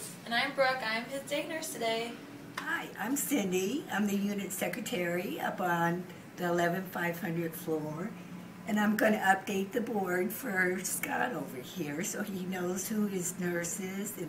And I'm Brooke. I'm his day nurse today. Hi, I'm Cindy. I'm the unit secretary up on the 11500 floor. And I'm going to update the board for Scott over here so he knows who his nurse is and